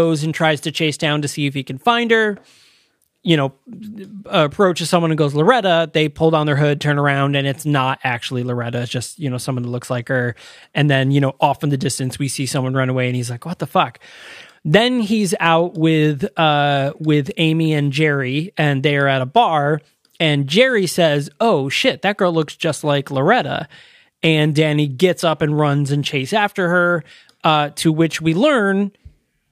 goes and tries to chase down to see if he can find her. You know, approaches someone and goes, "Loretta." They pull down their hood, turn around, and it's not actually Loretta. It's just you know someone that looks like her. And then you know, off in the distance, we see someone run away, and he's like, "What the fuck?" Then he's out with uh with Amy and Jerry, and they are at a bar. And Jerry says, "Oh shit, that girl looks just like Loretta." And Danny gets up and runs and chase after her. Uh, to which we learn